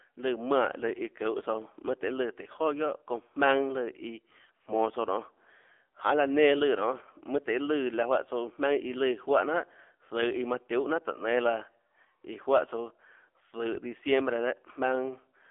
lùã manè lùã iã çuhå tsouã mønâ tøhê lùã tùhå joà guiohà çounã jmaønâ lùã iã jmonå tsouã nonê janê laã nenã lùã nonê mønâ tøhê lùã laã juáhã tsouã jmaønâ iã lùã juáhã jnanhà zøhå iã manã tiuhâ tùhå nénâ laã iã juáhã tsouã zøhå diciembre dehâ jmaønâ